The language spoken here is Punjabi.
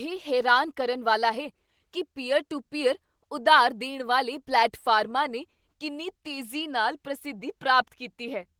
ਇਹ ਹੈਰਾਨ ਕਰਨ ਵਾਲਾ ਹੈ ਕੀ ਪੀਅਰ ਟੂ ਪੀਅਰ ਉਧਾਰ ਦੇਣ ਵਾਲੇ ਪਲੇਟਫਾਰਮਾਂ ਨੇ ਕਿੰਨੀ ਤੇਜ਼ੀ ਨਾਲ ਪ੍ਰਸਿੱਧੀ ਪ੍ਰਾਪਤ ਕੀਤੀ ਹੈ